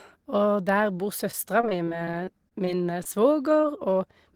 Og der bor søstera mi med min svoger og